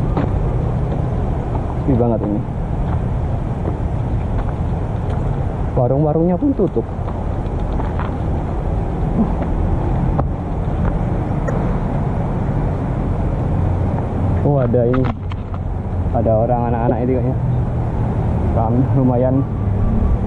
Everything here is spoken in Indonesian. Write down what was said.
sepi banget ini warung-warungnya pun tutup oh ada ini ada orang anak-anak ini kayaknya kami lumayan